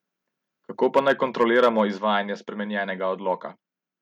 Kako pa naj kontroliramo izvajanje spremenjenega odloka?